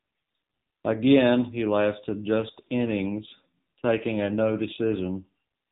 Again he lasted just innings, taking a no-decision.